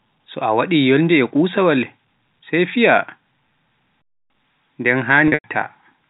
So a waɗi nyolnde e kusaawal, sai fiiya, nden haanirta dow.